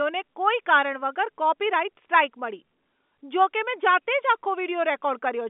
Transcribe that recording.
કોઈ કારણ વગર કૉપિરાઈટ સ્ટ્રાઈક મળી. જોકે મેં જાતે જ આખો વીડિયો રેકોર્ડ કર્યો